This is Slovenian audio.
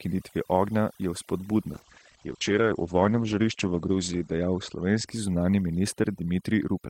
prekinitvi ognja je vzpodbudna, je včeraj o vojnem žarišču v Gruziji dejal slovenski zunanji minister Dimitrij Rupel.